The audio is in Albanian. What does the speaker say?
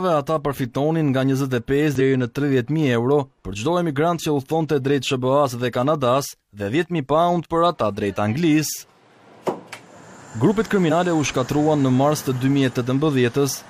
ata përfitonin nga 25 dhe në 30.000 euro për gjdo emigrant që u thonte drejtë Shëbëas dhe Kanadas dhe 10.000 pound për ata drejtë Anglisë. Grupet kriminale u shkatruan në mars të 2018